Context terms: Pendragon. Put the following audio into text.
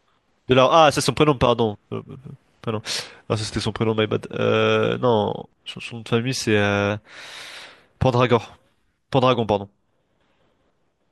De là, ah, ça c'est son prénom, pardon. Euh, euh, euh, prénom. Ah, ça c'était son prénom, my bad. Euh, non, son, son nom de famille c'est euh, Pendragor. Pendragon, pardon.